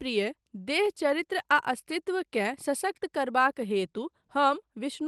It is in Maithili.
प्रिये, देह, चरित्र आ अस्तित्व केँ सशक्त करबाक हेतु हम विष्णुक